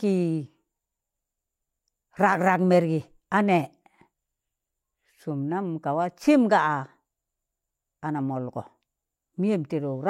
rag rag mẹrgị a nẹẹ sụm nam ka sịm ga anamọlgọ, mịyẹm tịdụk